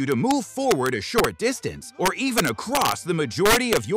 to move forward a short distance or even across the majority of your